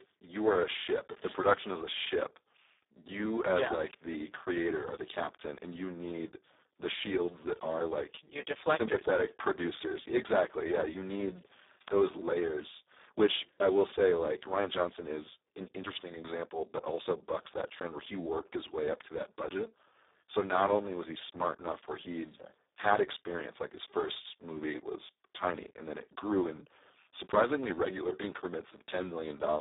you are a ship, if the production is a ship, you as yeah. like the creator or the captain and you need the shields that are like your deflectors. sympathetic producers exactly yeah you need those layers which i will say like rian johnson is an interesting example but also bucks that trend where he worked his way up to that budget so not only was he smart enough where he had experience like his first movie was tiny and then it grew in surprisingly regular increments of $10 million